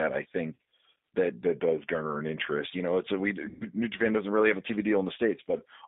that. I think that that does garner an interest. You know, it's a we New, New Japan doesn't really have a TV deal in the states, but